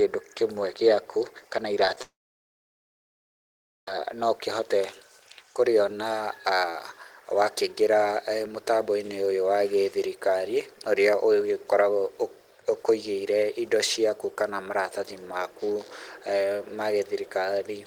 kĩndũ kĩmwe gĩaku kana iratathi no ũkĩhote kũrĩona wakĩingĩra mũtambo-inĩ ũyũ wa gĩthirikari, ũrĩa ũgĩkoragwo ũkũigĩire indo ciaku kana maratathi maku ma gĩthirikari